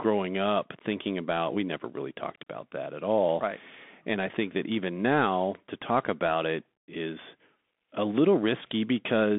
growing up, thinking about we never really talked about that at all. Right. And I think that even now to talk about it is a little risky because,